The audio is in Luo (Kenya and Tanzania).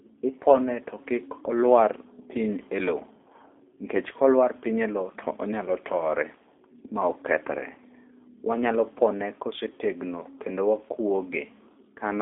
ipone to kik olwar piny e lo, nikech kolwar piny e lo tonyalo tore ma okethre. Wanyalo pone kosetegno kendo wakwoge